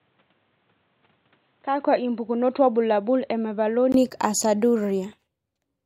Kakwa impukunot wobulabul e Mevalonic aciduria?